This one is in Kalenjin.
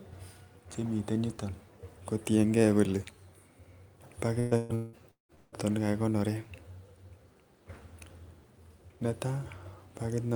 chemiten yuton kotiengee kole pakit ainon noton ne kakigonoren. Netaa pakit